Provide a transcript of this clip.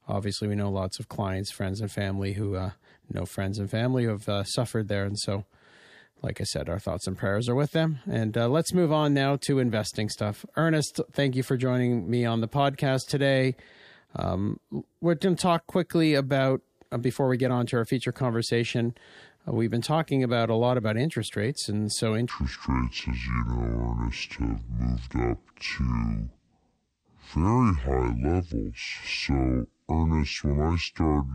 obviously, we know lots of clients, friends, and family who know friends and family who have suffered there. And so, like I said, our thoughts and prayers are with them. And uh, let's move on now to investing stuff. Ernest, thank you for joining me on the podcast today. Um, we're going to talk quickly about, before we get on to our feature conversation, uh, we've been talking about a lot about interest rates. And so, interest rates, as you know, Ernest, have moved up to very high levels. So, Ernest, when I started